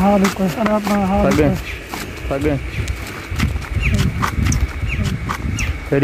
अपना हाँ देखो साहब